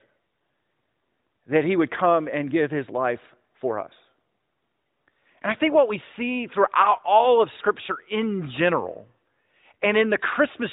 that he would come and give his life for us. And I think what we see throughout all of Scripture in general, and in the Christmas